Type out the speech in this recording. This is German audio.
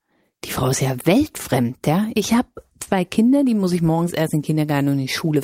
die Frau ist ja weltfremd, ja. Ich habe zwei Kinder, die muss ich morgens erst in den Kindergarten und in die Schule